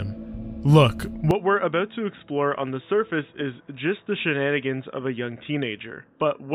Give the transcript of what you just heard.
him. Look, what we're about to explore on the surface is just the shenanigans of a young teenager, but what